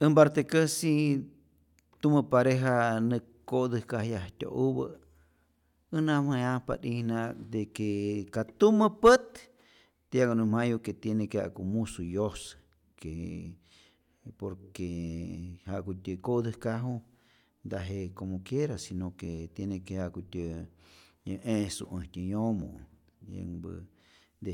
Äj mpartekäsi tumä pareja nä ko'täjkajyajtyo'upä äj nämyajajpa't'ijna, de que kä tumä pät tiene wa näjmayu que tiene que ja'ku musu yosä, que por que ja'kutyä ko'täjkaju ntaje como quiera, si no que tiene que jakutyä nä e'su äjtyä yomo', yänhpä